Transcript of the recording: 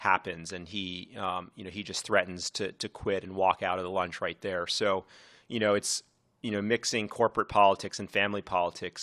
happens, and he, um, you know, he just threatens to to quit and walk out of the lunch right there. So, you know, it's you know, mixing corporate politics and family politics